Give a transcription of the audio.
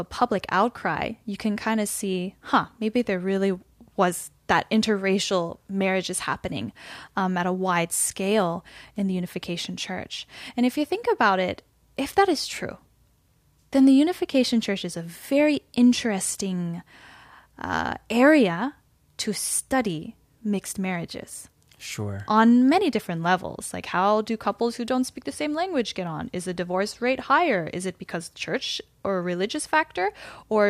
a public outcry, you can kind of see, huh, maybe there really was that interracial marriage is happening um, at a wide scale in the Unification Church. And if you think about it, if that is true, then the Unification Church is a very interesting uh, area to study mixed marriages. Sure. On many different levels. Like, how do couples who don't speak the same language get on? Is the divorce rate higher? Is it because church or religious factor? Or